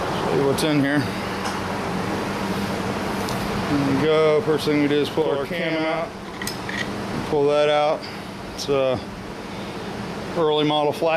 Show you what's in here. There we go. First thing we do is pull our cam out. Pull that out. It's a early model flat